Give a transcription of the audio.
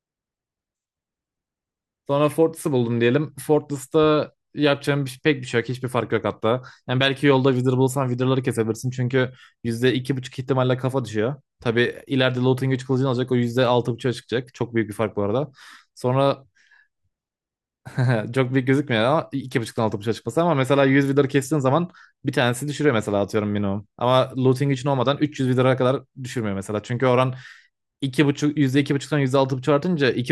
Sonra Fortress'ı buldum diyelim. Fortress'ta yapacağım bir, şey- pek bir şey yok. Hiçbir fark yok hatta. Yani belki yolda Wither bulsan Wither'ları kesebilirsin. Çünkü yüzde iki buçuk ihtimalle kafa düşüyor. Tabii ileride Looting 3 kılıcını alacak. O %6,5'a çıkacak. Çok büyük bir fark bu arada. Sonra çok büyük gözükmüyor ama iki buçuktan altı 6,5'a çıkması. Ama mesela 100 Wither kestiğin zaman bir tanesi düşürüyor mesela atıyorum minimum. Ama Looting için olmadan 300 Wither'a kadar düşürmüyor mesela. Çünkü oran iki buçuk yüzde iki buçuktan yüzde altı buçuk artınca iki